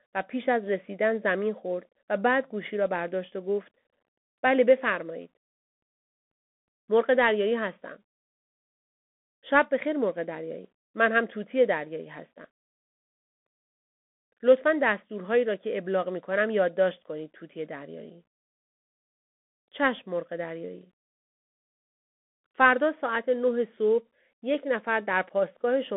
و پیش از رسیدن زمین خورد و بعد گوشی را برداشت و گفت بله بفرمایید. مرغ دریایی هستم. شب بخیر مرغ دریایی. من هم توتی دریایی هستم. لطفا دستورهایی را که ابلاغ می کنم یادداشت کنید توتی دریایی. چشم مرغ دریایی. فردا ساعت 9 صبح یک نفر در پاستگاه